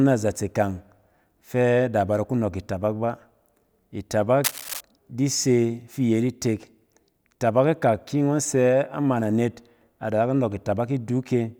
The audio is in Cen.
na zatse kang fa da ba da ku nↄk itabak ba. Itabak di se fi iyet itek. Itabak ikak ki ngↄn sɛ amaan anet adaka nↄk itabak iduk